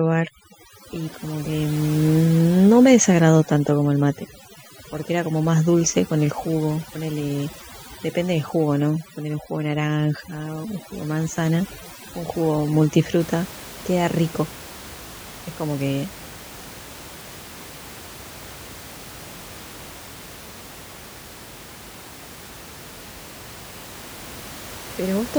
probar y como que mm, no me desagradó tanto como el mate, porque era como más dulce con el jugo. Ponele, depende del jugo, ¿no? Ponele un jugo de naranja, un jugo de manzana, un jugo multifruta. Queda rico. Es como que... ¿Pero vos